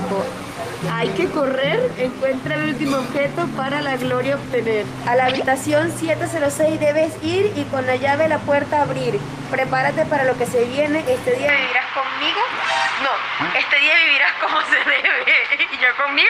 poco. Hay que correr, encuentra el último objeto para la gloria obtener. A la habitación 706 debes ir y con la llave la puerta abrir. Prepárate para lo que se viene. Este día vivirás conmigo. No, este día vivirás como se debe. ¿Y yo conmigo